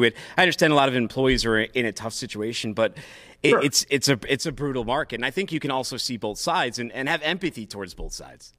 it. I understand a lot of employees are in a tough situation, but it, sure. it's it's a it's a brutal market, and I think you can also see both sides and, and have empathy towards both sides.